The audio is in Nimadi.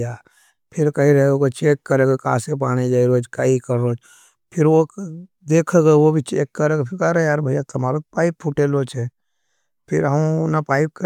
फिर कही रहो, कोई चेक करे, कासे पानी जाहिरोगे, काई करोगे। फिर वो देख गई, वो भी चेक करे, फिर कहा रहा यार भाईया, कमालत पाईप फुटेल पर हम इसने पाईप कई